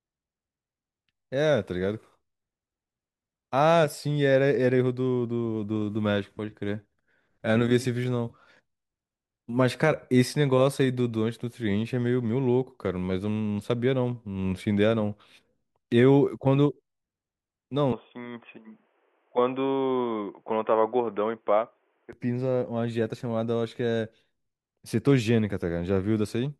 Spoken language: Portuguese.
É, tá ligado? Ah, sim, era, era erro do, do, do, do médico, pode crer. É, eu não vi esse vídeo, não. Mas, cara, esse negócio aí do, do antinutriente é meio, meio louco, cara. Mas eu não sabia, não. Não tinha ideia, não. Eu, quando. Não, sim, sim. Quando, quando eu tava gordão e pá, eu fiz uma, uma dieta chamada, eu acho que é. Cetogênica, tá ligado? Já viu dessa aí?